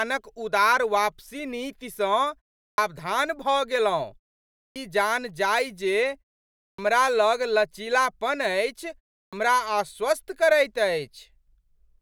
उदार वापसी नीतिसँ सावधान भऽ गेलहुँ, ई जाननाइ जे हमरा लग लचीलापन अछि हमरा आश्वस्त करैत अछि।